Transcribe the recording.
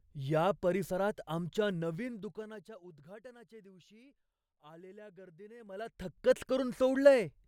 या परिसरात आमच्या नवीन दुकानाच्या उद्घाटनाच्या दिवशी आलेल्या गर्दीने मला थक्कच करून सोडलंय.